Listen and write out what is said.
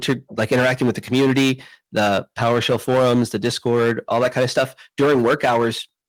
inter like interacting with the community, the PowerShell forums, the Discord, all that kind of stuff during work hours